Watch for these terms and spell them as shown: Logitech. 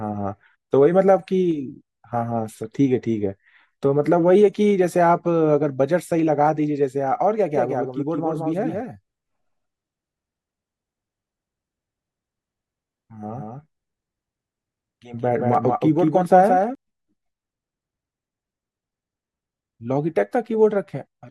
हाँ हाँ तो वही मतलब कि हाँ हाँ सर ठीक है ठीक है तो मतलब वही है कि जैसे आप अगर बजट सही लगा दीजिए जैसे और क्या क्या है आपको, मतलब कीबोर्ड माउस भी है हाँ कीपैड कीबोर्ड कौन सा है लॉगिटेक का कीबोर्ड रखे हैं?